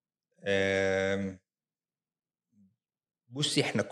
بصي احنا كل